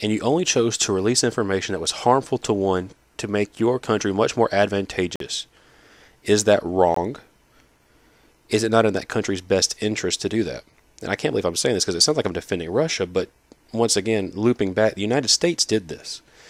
and you only chose to release information that was harmful to one to make your country much more advantageous, is that wrong? Is it not in that country's best interest to do that? And I can't believe I'm saying this because it sounds like I'm defending Russia, but once again, looping back, the United States did this